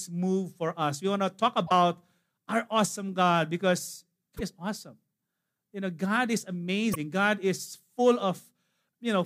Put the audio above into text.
move for us. We want to talk about our awesome God because God is awesome. You know, God is amazing. God is full of, you know,